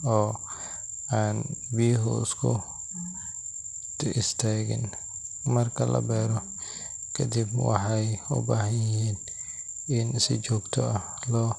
oo aan biyuhu ku istaagin. Marka la beero kadib, waxay u baahan yihiin in si joogto ah loo